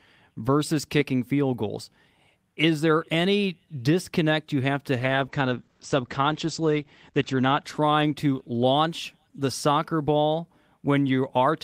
versus kicking field goals. Is there any disconnect you have to have, kind of subconsciously, that you're not trying to launch the soccer ball when you are